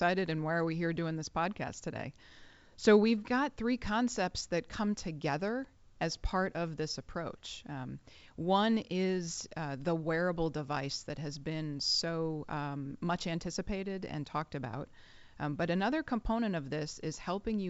excited and why are we here doing this podcast today? So we've got three concepts that come together as part of this approach. Um, one is uh, the wearable device that has been so um, much anticipated and talked about. Um, but another component of this is helping you